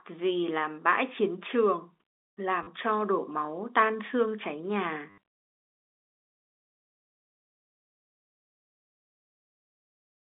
gì làm bãi chiến trường, làm cho đổ máu tan xương cháy nhà.